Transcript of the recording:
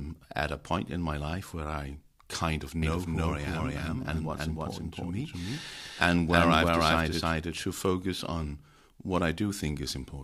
at a point in my life where I kind of know who I am and, and what's important to me, and where I've decided to focus on what I do think is important.